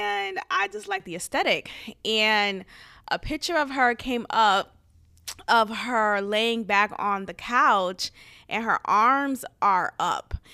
and I just like the aesthetic. And a picture of her came up of her laying back on the couch and her arms are up